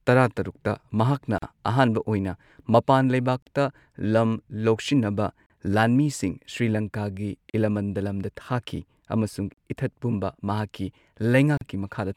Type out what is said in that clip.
ꯇꯔꯥ ꯇꯔꯨꯛꯇ ꯃꯍꯥꯛꯅ ꯑꯍꯥꯟꯕ ꯑꯣꯏꯅ ꯃꯄꯥꯟ ꯂꯩꯕꯥꯛꯇ ꯂꯝ ꯂꯧꯁꯤꯟꯅꯕ ꯂꯥꯟꯃꯤꯁꯤꯡ ꯁ꯭ꯔꯤꯂꯪꯀꯥꯒꯤ ꯏꯂꯥꯃꯟꯗꯂꯝꯗ ꯊꯥꯈꯤ ꯑꯃꯁꯨꯡ ꯏꯊꯠ ꯄꯨꯝꯕ ꯃꯍꯥꯛꯀꯤ ꯂꯩꯉꯥꯛꯀꯤ ꯃꯈꯥꯗ